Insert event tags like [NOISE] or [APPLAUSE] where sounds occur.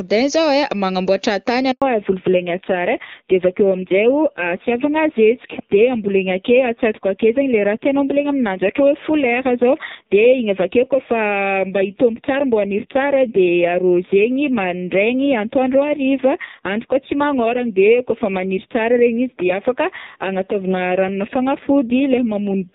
jardin zao ai magnamboatra tany anao ai volovolaigna tsara ai de avakeo am'jay o asiavagna zezika de ambolegna ake, atsatoka ake zegny le raha tianao ambolegna aminanjy ohatra hoe folera zao de igny avake kaofa [HESITATION] mba hitombo tsara mbô haniry tsara de arôzegny mandraigny, atoandro, hariva, andro koa tsy magnorana de kaofa maniry tsara regny izy de afaka agnataovana ranona fagnafody le mamono